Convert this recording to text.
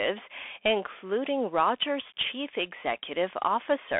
including Rogers' chief executive officer,